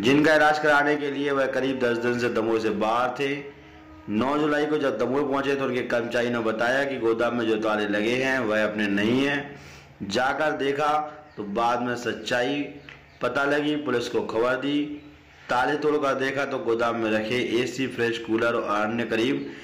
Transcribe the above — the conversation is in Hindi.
जिनका इलाज कराने के लिए वह करीब दस दिन से दमोह से बाहर थे 9 जुलाई को जब दमोह पहुंचे तो उनके कर्मचारी ने बताया कि गोदाम में जो ताले लगे हैं वह अपने नहीं हैं जाकर देखा तो बाद में सच्चाई पता लगी पुलिस को खबर दी ताले तोड़कर देखा तो गोदाम में रखे एसी फ्रिज कूलर और अन्य करीब